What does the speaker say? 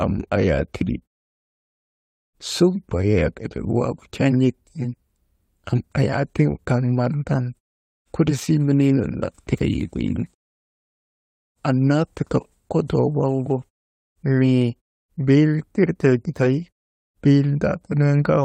am ayaateri, subu yayak embek waagu jaa n̰ek tiŋ am ayaa tiŋ kaŋ mardan kolisii menii nun naktika yoko yin, annaa tika kodoo waŋgu mii biil tirtee giday biildaa tenen kaa